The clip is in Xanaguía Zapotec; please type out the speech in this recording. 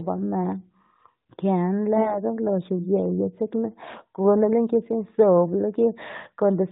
o ba më këná lëdu ulox uyeyu dzekna gola lën gis zobla lo gi konda